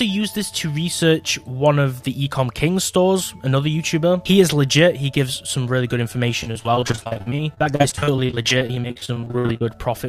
used this to research one of the Ecom King stores, another YouTuber. He is legit, he gives some really good information as well, just like me. That guy's totally legit, he makes some really good profit